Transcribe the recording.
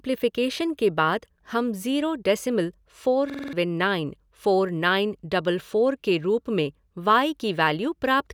simplification के बाद हम zero decimal four seven nine four nine double four के रूप में वाई की वेल्यू प्राप्त